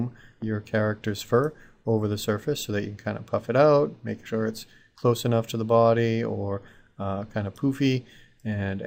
your character's fur over the surface so that you can kind of puff it out, make sure it's close enough to the body or uh, kind of poofy and